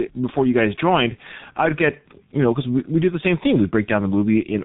before you guys joined, I'd get, you know, because we, we do the same thing. We break down the movie in